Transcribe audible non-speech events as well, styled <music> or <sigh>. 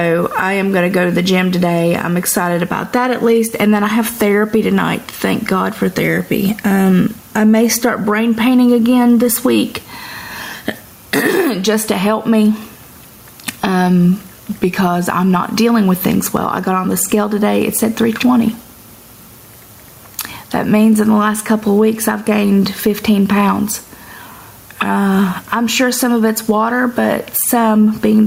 I am going to go to the gym today. I'm excited about that at least. And then I have therapy tonight. Thank God for therapy. Um, I may start brain painting again this week. <clears throat> just to help me um, because I'm not dealing with things well. I got on the scale today, it said 320. That means in the last couple of weeks I've gained 15 pounds. Uh, I'm sure some of it's water, but some, being